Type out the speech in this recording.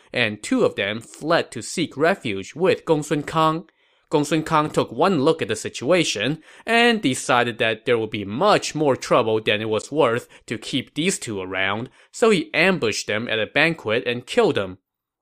and two of them fled to seek refuge with Gongsun Kang. Gongsun Kang took one look at the situation and decided that there would be much more trouble than it was worth to keep these two around, so he ambushed them at a banquet and killed them.